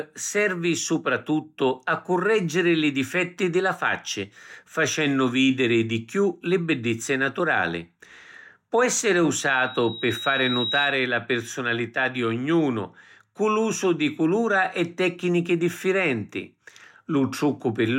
servi supratuttu a curreggiri li difetti di la facci facennu vidiri di chiù li biddizzi naturali. Pò essiri usatu pi fari nutari la pirsunalità di ognunu cu l’usu di culura e tecchinichi diffirenti. Lu truccu pi